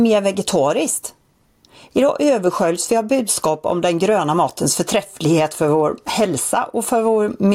mer vegetariskt. Idag översköljs vi av budskap om den gröna matens förträfflighet för vår hälsa och för vår